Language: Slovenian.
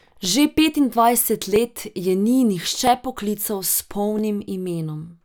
Že petindvajset let je ni nihče poklical s polnim imenom.